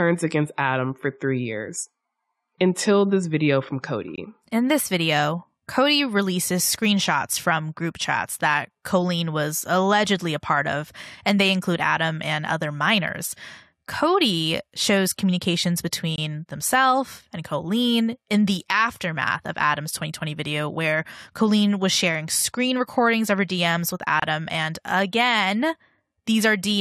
turns against Adam for three years until this video from Cody. In this video, Cody releases screenshots from group chats that Colleen was allegedly a part of, and they include Adam and other minors. Cody shows communications between themselves and Colleen in the aftermath of Adam's 2020 video, where Colleen was sharing screen recordings of her DMs with Adam. And again, these are